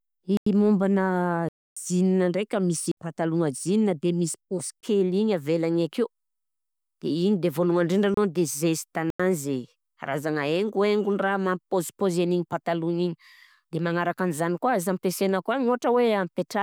Mombana jean ndraika misy pataloha jean de misy pôsy kely igny avelany akeo de igny de vôlôhany ndrindra aloha de zestananzy e, karazagna haingohaingondraha mampipôzipôzy an'igny pataloha igny, de magnaraka an'zany koà azo ampiasaina koà ôhatra hoe ampitrahagna